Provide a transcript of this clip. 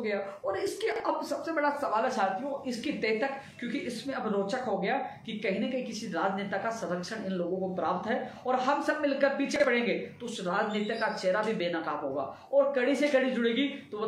गया और इसके अब सबसे बड़ा सवाल है साथियों इसकी तय तक क्योंकि इसमें अब रोचक हो गया कि कहीं ना कहीं किसी राजनेता का संरक्षण इन लोगों को प्राप्त है और हम सब मिलकर पीछे पड़ेंगे तो उस राजनेता का चेहरा भी बेनकाब होगा और कड़ी से कड़ी जुड़ेगी तो वो